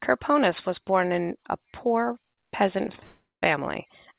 Kirponos was born in a poor peasant family